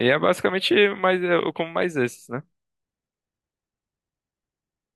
E é basicamente mais, é, eu como mais esses, né?